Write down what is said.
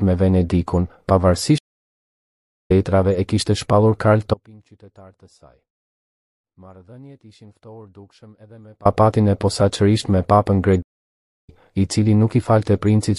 me Venedikun, pavarsisht Detrave e kishte shpalur Karl Topin papatin e posaçërisht me Papën Gregori i cili nuk i falte princit